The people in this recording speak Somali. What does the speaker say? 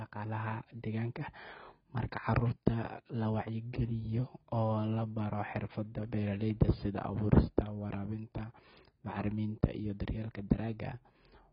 dhaqaalaha deegaanka. Marka carruurta laga wacyigeliyo oo la baro xirfadaha beeraleyda sida abuurista, waraabinta, bacriminta iyo daryeelka dalagga,